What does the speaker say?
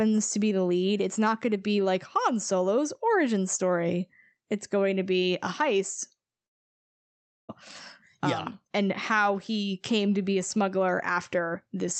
happens to be the lead. It's not going to be like Han Solo's origin story, it's going to be a heist yeah. Um, and how he came to be a smuggler after this